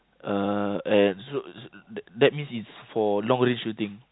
uh and so so that that means it's for long range shooting